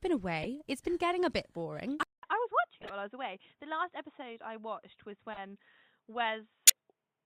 been away. It's been getting a bit boring. I th- I was watching it while I was away. The last episode I watched was when Wes,